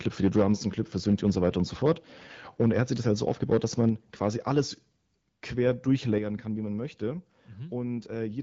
Clip für die Drums, einen Clip für Synthi und so weiter und so fort. Und er hat sich das halt so aufgebaut, dass man quasi alles quer durchlayern kann, wie man möchte. Mhm. Und äh, jeder